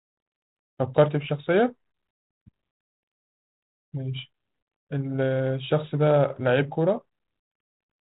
فكرت في شخصية؟ ماشي ال- الشخص ده لعيب كورة